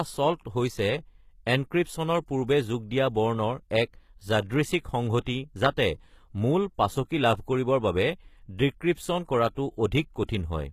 "Salt" হৈছে এনক্ৰিপশ্বনৰ পূৰ্বে যোগ দিয়া বৰ্ণৰ এক যাদৃচ্ছিক সংহতি যাতে মূল পাছকি লাভ কৰিবৰ বাবে ডিক্ৰিপচন কৰাটো অধিক কঠিন হয়।